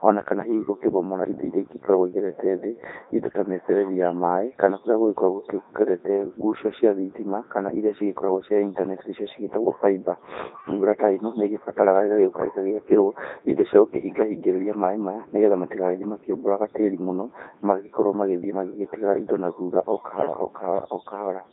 o na kana hihi gũkĩmomora indo iria ingĩ ikoragwo hihi igerete thĩ, indo ta mĩberethi ya maĩ kana kũrĩa gũgĩkoragwo gũkĩgerete guco cia thitima kana iria cigĩkoragwo cia intaneti nĩcio cigĩtagwo fibre. Mbura ta ĩno nĩ ĩgĩbataraga ĩgagĩũka igagĩakĩrwo indo cia gũkĩhingahingĩrĩria maĩ maya, nĩgetha matigagĩthiĩ makĩũmbũraga tĩri mũno magĩkorwo magĩthiĩ magĩtigaga indo na thutha o kahora o kahora o kahora.